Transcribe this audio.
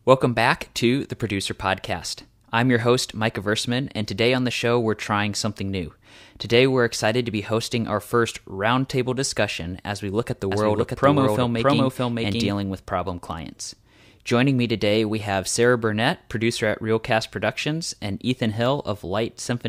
Welcome back to the Producer Podcast. I'm your host, Micah Versemann, and today on the show, we're trying something new. Today, we're excited to be hosting our first roundtable discussion as we look at the world of promo filmmaking and dealing with problem clients. Joining me today, we have Sarah Burnett, producer at Realcast Productions, and Ethan Hill of Light Symphony